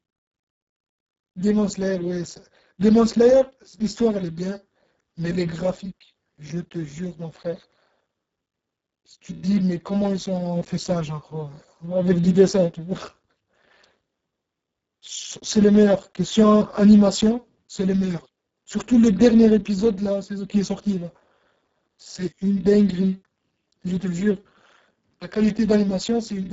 Demon Slayer, ouais. ça- Demon Slayer, l'histoire elle est bien, mais les graphiques, je te jure, mon frère. Si tu te dis, mais comment ils ont fait ça, genre, euh, avec du dessin, tu vois. So-, C'est les meilleurs. Question animation, c'est les meilleurs. Surtout le dernier épisode là, c'est ce qui est sorti là. C'est une dinguerie, je te jure. La qualité d'animation, c'est une